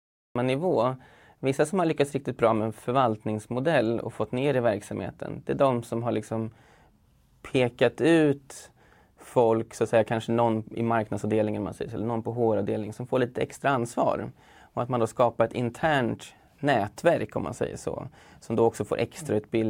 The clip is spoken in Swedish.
temanivå. Vissa som har lyckats riktigt bra med en förvaltningsmodell och fått ner i verksamheten, det är de som har liksom pekat ut folk, så att säga, kanske någon i marknadsavdelningen man säger, eller någon på HR-avdelningen som får lite extra ansvar. Och att man då skapar ett internt nätverk om man säger så, som då också får extra utbildning.